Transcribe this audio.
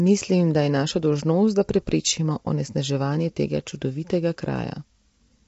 Mislim, da je naša dolžnost, da preprečimo onesnaževanje tega čudovitega kraja.